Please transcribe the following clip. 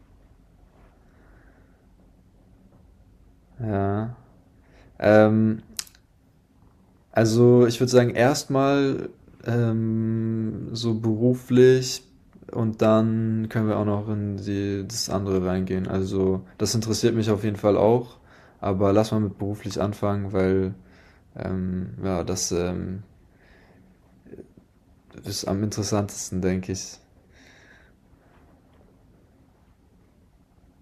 Ja. Ähm, also ich würde sagen, erstmal ähm, so beruflich und dann können wir auch noch in die, das andere reingehen. Also das interessiert mich auf jeden Fall auch, aber lass mal mit beruflich anfangen, weil ähm, ja, das ähm, ist am interessantesten, denke ich.